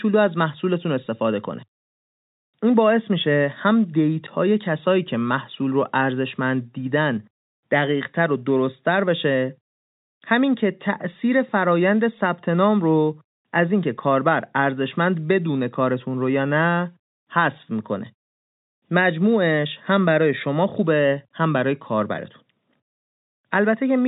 از محصولتون استفاده کنه این باعث میشه هم دیت های کسایی که محصول رو ارزشمند دیدن دقیقتر و درستتر بشه همین که تأثیر فرایند ثبت نام رو از اینکه کاربر ارزشمند بدون کارتون رو یا نه حذف میکنه مجموعش هم برای شما خوبه هم برای کاربرتون البته که